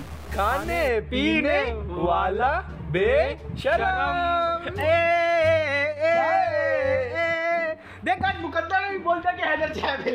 खाने पीने वाला बेशरम ए, ए, ए, ए, ए, ए, ए, ए देख आज मुकद्दर ने भी बोलता कि हैदर चाय